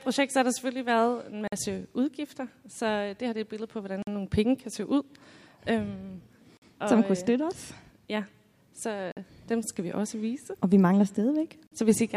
projekt, så har der selvfølgelig været en masse udgifter. Så øh, det her det er et billede på, hvordan nogle penge kan se ud. Øhm, og, Som øh, kunne støtte os. Ja, så øh, dem skal vi også vise. Og vi mangler stadigvæk. Så hvis I gerne